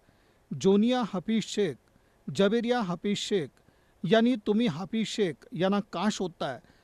जोनिया हफीज शेख जबेरिया हफीज शेख यांनी तुम्ही हाफीज शेख यांना का शोधताय